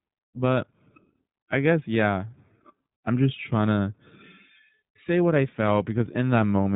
but i guess yeah i'm just trying to say what I felt because in that moment